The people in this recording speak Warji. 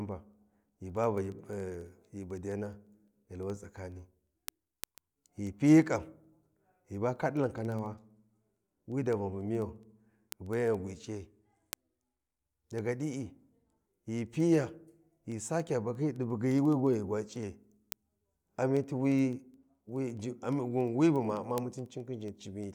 ghe ba eh ghi badiyana yalwan tsakanim ghi ghu piyi ƙan ghi ba kaɗaken kanawa, wi davan bu miyau ghi bayan ghi gwi c’iyai daga ɗi e ghi ghu piya ghi sake bahyiyi ɗi bugyi yuuwi ghi gwa mimiyai ami ti wi wi jib wi wun wi bu ma Umma mutuncin khin can ci miyi